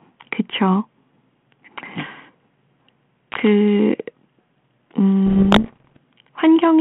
그쵸. 그, 음, 환경이